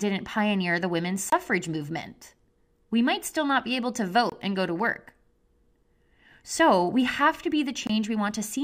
didn't pioneer the women's suffrage movement we might still not be able to vote and go to work. So, we have to be the change we want to see